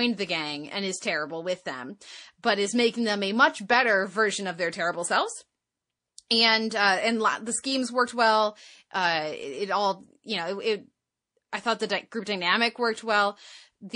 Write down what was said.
the gang and is terrible with them, but is making them a much better version of their terrible selves. And uh, and la- the schemes worked well. Uh, it, it all you know. It, it I thought the di- group dynamic worked well.